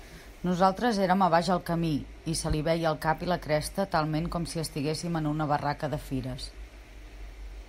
Nosaltres érem a baix al camí, i se li veia el cap i la cresta talment com si estiguéssim en una barraca de fires.